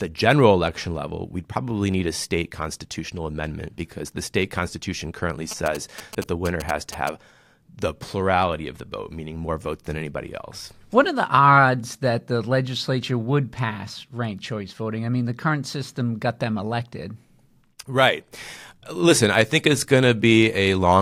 the general election level, we'd probably need a state constitutional amendment because the state constitution currently says that the winner has to have the plurality of the vote, meaning more votes than anybody else. What are the odds that the legislature would pass ranked choice voting? I mean, the current system got them elected. Right. Listen, I think it's going to be a long